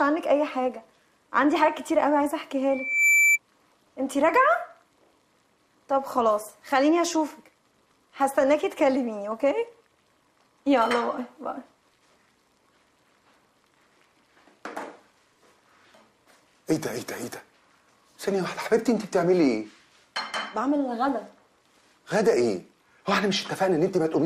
عنك اي حاجه عندي حاجات كتير قوي عايزه احكيها لك انت راجعه طب خلاص خليني اشوفك هستناكي تكلميني اوكي يلا باي باي ايه ده ايه ده ايه ده ثانيه واحده حبيبتي انت بتعملي ايه بعمل الغدا غدا ايه؟ هو احنا مش اتفقنا ان انت ما تقوميش